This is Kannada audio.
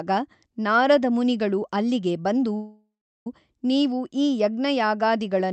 ನಾರದ ಮುನಿಗಳು ಅಲ್ಲಿಗೆ ಬಂದು ನೀವು ಈ ಯಜ್ಞಯಾಗಧಿ